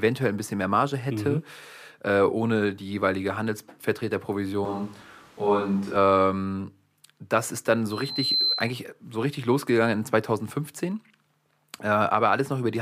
eventuell ein bisschen mehr Marge hätte, mhm. Äh, ohne die jeweilige Handelsvertreterprovision. Und ähm, das ist dann so richtig, eigentlich so richtig losgegangen in 2015, äh, aber alles noch über die